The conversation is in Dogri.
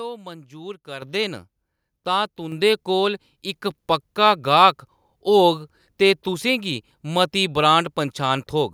ओह्‌‌ मंजूर करदे न, तां तुंʼदे कोल इक पक्का गाह्‌‌क होग ते तुसें गी मती ब्रांड पन्छान थ्होग।